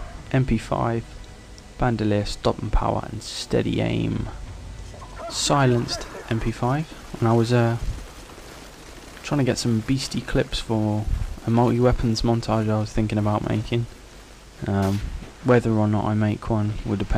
MP5 Bandolier Stopping Power and Steady Aim silenced MP5 and I was uh, trying to get some beastie clips for a multi-weapons montage I was thinking about making um, whether or not I make one will depend